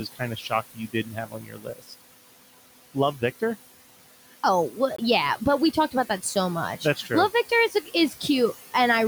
was kind of shocked you didn't have on your list, Love Victor. Oh well, yeah, but we talked about that so much. That's true. Love Victor is is cute, and I